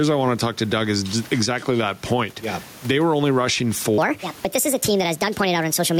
Here's why I want to talk to Doug is exactly that point. Yeah they were only rushing four. Yeah, But this is a team that, as Doug pointed out on social